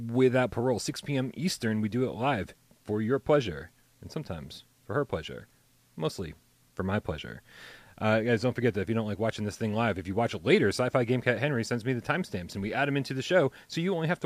without parole. 6 p.m. Eastern, we do it live for your pleasure, and sometimes for her pleasure, mostly for my pleasure. Uh, guys, don't forget that if you don't like watching this thing live, if you watch it later, Sci Fi Game Cat Henry sends me the timestamps and we add them into the show, so you only have to